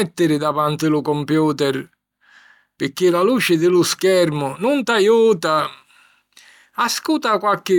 mèttiri davanti lu compiùteri pirchì la luci di lu schermu nun t'aiuta. Ascuta qualchi